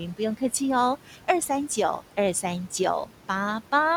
不用客气哦。二三九二三九八八，